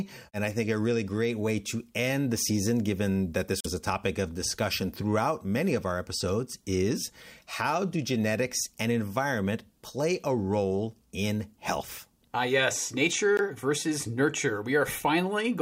and I think a really great way to end the season, given that this was a topic of discussion throughout many of our episodes, is how do genetics and environment play a role in health? Ah, yes, nature versus nurture. We are finally